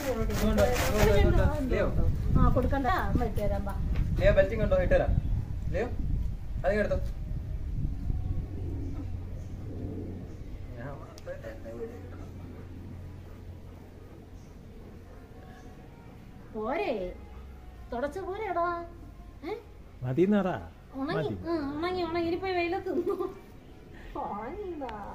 കൊടുക്കണ്ട കേട്ടാ ബെൽറ്റ് തരാം ബെൽറ്റ് കണ്ടോ ഇട്ടുതരാം ലിയോ അധികം എടുത്തോ പോരെ തുടച്ച പോരെടാ മതി ഉണങ്ങി ഉണങ്ങി ഉണങ്ങി ഇനിയിപ്പോ വെയിലത്ത്